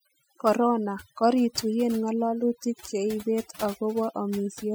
Corona:Korituyen ngololutiib cheibet agobo omisiiet